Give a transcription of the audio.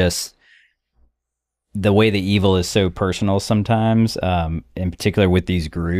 just the way the evil is so personal sometimes, um, in particular with these groups,